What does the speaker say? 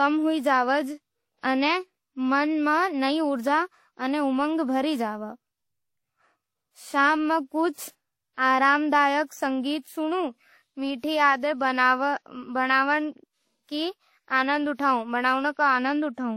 कम हो जावे अने मन में नई ऊर्जा अने उमंग। शाम में कुछ आरामदायक संगीत सुन, मीठी यादां बनावण रो आनंद उठावूं,